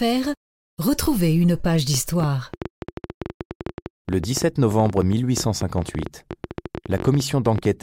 retrouvez une page d'histoire. Le 17 novembre 1858, la commission d'enquête